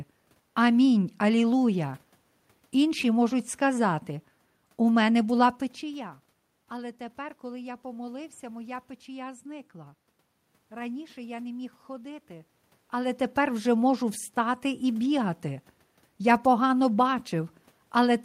Амінь, алілуя. Інші можуть сказати: у мене була печія, але тепер, коли я помолився, моя печія зникла. Раніше я не міг ходити, але тепер вже можу встати і бігати. Я погано бачив, але